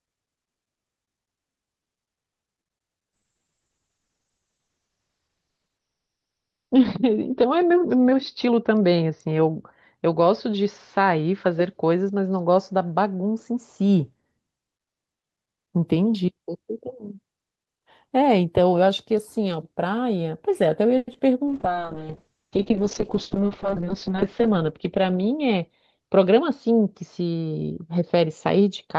Então é meu, meu estilo também, assim, eu, eu gosto de sair, fazer coisas, mas não gosto da bagunça em si, entendi. É, então eu acho que assim, ó, praia, pois é, até eu ia te perguntar, né, o que que você costuma fazer os finais de semana? Porque para mim é, programa assim, que se refere a sair de